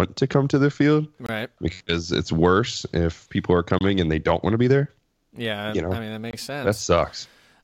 to come to the field, right? Because it's worse if people are coming and they don't want to be there. Yeah, you know, I mean that makes sense. That sucks.